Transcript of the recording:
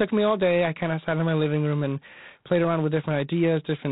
took me all day. I kind of sat in my living room and played around with different ideas, different